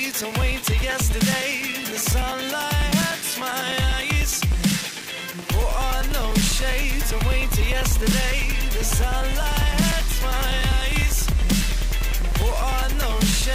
and wait to yesterday. The sunlight hurts my eyes. Put on those shades and wait to yesterday. The sunlight hurts my eyes. Put on those